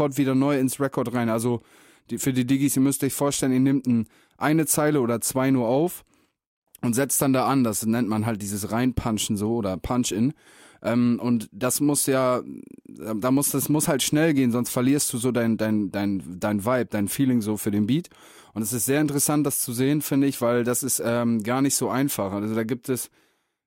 wieder neu ins Rekord rein. Also die, für die Digis, ihr müsst euch vorstellen, ihr nehmt ein, eine Zeile oder zwei nur auf und setzt dann da an. Das nennt man halt dieses Reinpunchen so oder Punch-In. Ähm, und das muss ja, da muss, das muss halt schnell gehen, sonst verlierst du so dein, dein, dein, dein Vibe, dein Feeling so für den Beat. Und es ist sehr interessant, das zu sehen, finde ich, weil das ist ähm, gar nicht so einfach. Also da gibt es,